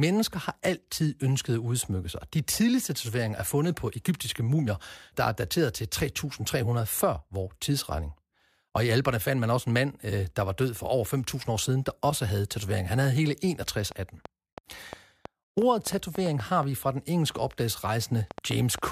Mennesker har altid ønsket at udsmykke sig. De tidligste tatoveringer er fundet på egyptiske mumier, der er dateret til 3.300 før vores tidsregning. Og i alberne fandt man også en mand, øh, der var død for over 5.000 år siden, der også havde tatovering. Han havde hele 61 af dem. Ordet tatovering har vi fra den engelske opdagsrejsende James